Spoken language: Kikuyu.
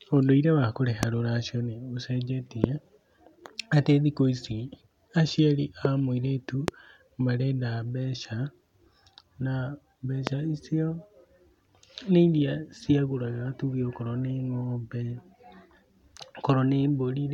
Ũndũire wa kũrĩha rũracio nĩũcenjetie, atĩ thikũ ici aciari a mũirĩtu marenda mbeca, na mbeca icio nĩ iria ciagũraga tuge okorwo nĩ ng'ombe, okorwo nĩ mbũri,